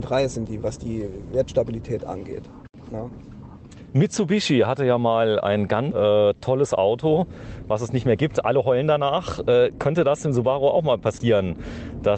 drei sind die, was die Wertstabilität angeht. Ne? Mitsubishi hatte ja mal ein ganz äh, tolles Auto, was es nicht mehr gibt. Alle heulen danach. Äh, könnte das im Subaru auch mal passieren, dass